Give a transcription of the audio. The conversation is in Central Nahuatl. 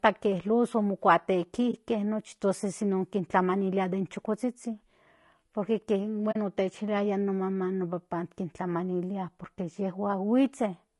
kate luz o mukuate kike nochi tos itsin non kintlamanilia den in chukotsitsin porque bueno techilayan no mama no beban kintlamanili porque yejuan huitsen.